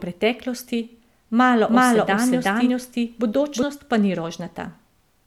preteklosti, malo o sedanjosti, bodočnost pa ni rožnata.